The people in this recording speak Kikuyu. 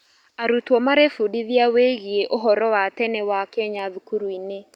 Arutwo marebundithia wĩgiĩ ũhoro wa tene wa Kenya thukuru-inĩ.